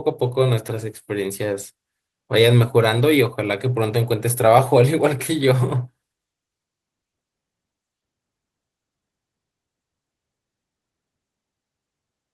a poco nuestras experiencias vayan mejorando y ojalá que pronto encuentres trabajo, al igual que yo.